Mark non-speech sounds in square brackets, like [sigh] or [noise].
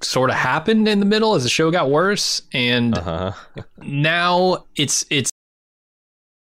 sort of happened in the middle as the show got worse, and uh-huh. [laughs] now it's it's